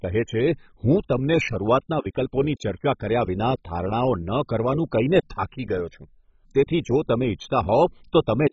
કહે છે, હું તમને શરૂઆતના વિકલ્પોની ચર્ચા કર્યા વિના ધારણાઓ ન કરવાનું કહીને થાકી ગયો છું, તેથી જો તમે ઇચ્છતા હોવ, તો તમે